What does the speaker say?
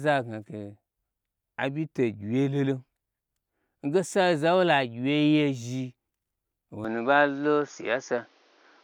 Oza gnage aɓyi to gyi wyei lolon nge sai oza n wola gyi wye yezhi owonu ɓalo siyasa